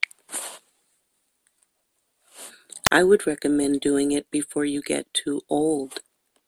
I would recommend doing it before you get too old.